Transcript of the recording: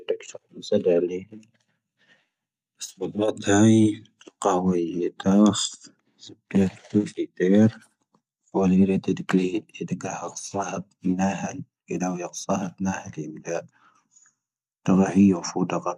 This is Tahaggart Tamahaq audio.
ⴻⴷⴻⴽⵙⵀⴰⵍ ⵎⵙⴰ ⴷⴰ ⵍⴻ. ⴰⵙⵜⵓ ⴷⵀⴰ ⴷⵀⴰⴻ. ⵇⴰⵡⵡⴻⴻ ⵢⴰⵜⴰ. ⵣⴱⴷⵢⴰ ⵜⵓⴼⵉ ⵜⴻⵉⵔ. ⵡⴰⵍⵉ ⵔⴻ ⵜⴻⴷⵉⴽⵍⴻ ⵀⴻ. ⴻⴷⴻⴽⵀⴰ ⵀⴰⵇⵙⴰⴰⴱ ⵏⴰⵀⴰ. ⵢⴰⵡ ⵢⴰⴽⵙⴰⴰⴱ ⵏⴰⵀⴰ. ⵉⵎⴷⴰ. ⴷⵀⴰ ⵡⴻⴻ ⵢⵓⴼⵓⴷⴰ